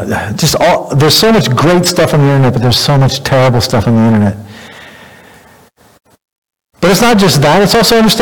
Just all there's so much great stuff on the internet, but there's so much terrible stuff on the internet. But it's not just that, it's also understanding